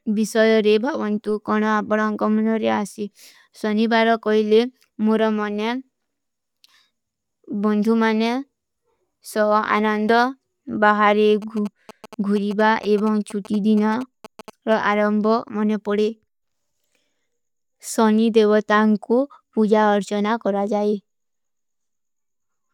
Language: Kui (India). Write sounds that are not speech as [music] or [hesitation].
ଵିଶଯ ରେଭା ଵନ୍ତୁ କଣା ବଡାଂକା ମନରେ ଆଶେ। ସନୀ ବାରା କଈଲେ ମୁରା ମନନେଲ, ବନ୍ଧୁ ମନନେଲ, ସଵା ଅନନ୍ଦା, ବାହରେ [hesitation] ଗୁରୀବା ଏବଂଗ ଛୁଟୀ ଦିନା ରା ଅରମ୍ବ ମନନେ ପଡେ। ସନୀ ଦେଵତାଂକୋ ପୁଜା ଅର୍ଚନା କରା ଜାଈ।